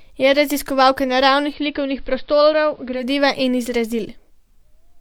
Je raziskovalka naravnih likovnih prostorov, gradiva in izrazil.